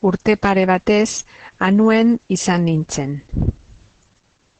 urte pare batez Anuen izan nintzen.